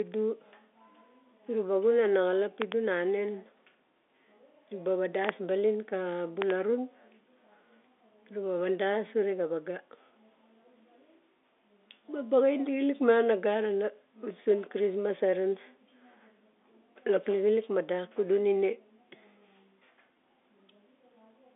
tavidu, du ra ba xun ana xalapi du nanen. Dura ba vadas baling ka bung larun, du ra ba van das ure xa vaga. Ma baxain lixilik miang ne gara usen krismas a ren. Lak lixilik madak kudun ine.